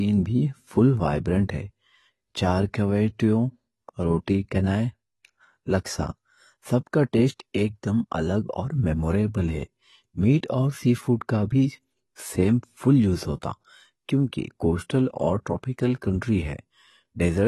سین بھی فل وائبرنٹ ہے۔ چار کوئے ٹیاؤ، روٹی چنائے، لکسا سب کا ٹیسٹ ایک دم الگ اور میموریبل ہے۔ میٹ اور سی فوڈ کا بھی سیم فل یوز ہوتا کیونکہ کوسٹل اور ٹراپیکل کنٹری ہے۔ ڈیزرٹس